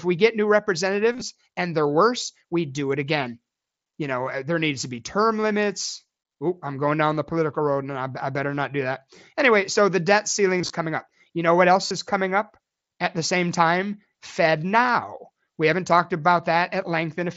we get new representatives and they're worse, we do it again. You know, uh, there needs to be term limits. Ooh, I'm going down the political road and I, I better not do that. Anyway, so the debt ceiling's coming up. You know what else is coming up at the same time? Fed Now. We haven't talked about that at length in a